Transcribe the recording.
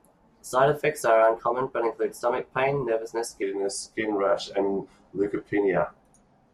Side effects are uncommon but include stomach pain, nervousness, giddiness, skin rash and leukopenia.